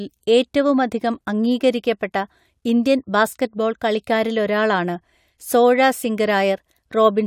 ഏറ്റവുമധികം അംഗീകരിക്കപ്പെട്ട Indian basketball കളിക്കാരിലൊരാളാണ് സോഴസിംഗരായർ റോബിൻസൺ.